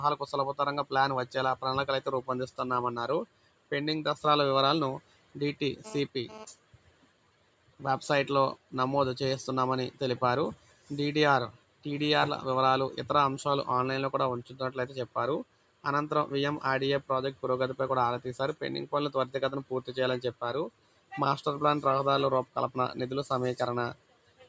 గృహాలకు సులభతరంగా ప్లాన్ వచ్చేలా ప్రణాళికలు అయితే రూపొందిస్తున్నామన్నారు పెండింగ్ దసరాల వివరాలను డిటిసిపి వెబ్సైట్లో నమోదు చేస్తున్నామని తెలిపారు డిడిఆర్ టీడీఆర్ల వివరాలు ఇతర అంశాలు ఆన్లైన్లో కూడా ఉంచుతున్నట్లయితే చెప్పారు అనంతరం విఎంఆర్డీఏ ప్రాజెక్ట్ పురోగతిపై కూడా ఆరా తీశారు పెండింగ్ పనులు త్వరితగతిన పూర్తి చేయాలని చెప్పారు మాస్టర్ ప్లాన్ రహదారుల రూపకల్పన నిధుల సమీకరణ